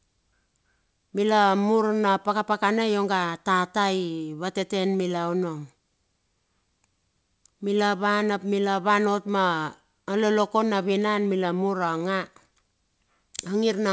mila mur na pakapakana ionga tata i vateten mila ono. Milawan ap milawan ot ma lolokon na vinan mila mur a nga, angir na